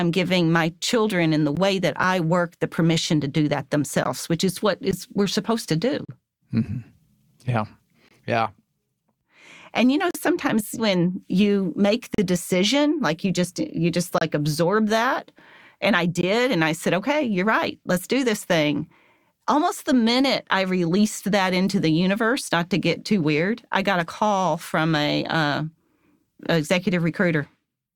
I'm giving my children in the way that I work the permission to do that themselves which is what is we're supposed to do. Mm-hmm. Yeah. Yeah. And you know sometimes when you make the decision like you just you just like absorb that and I did and I said okay you're right let's do this thing almost the minute I released that into the universe, not to get too weird, I got a call from a uh, executive recruiter.